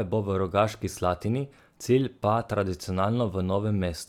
bo v Rogaški Slatini, cilj pa tradicionalno v Novem mestu.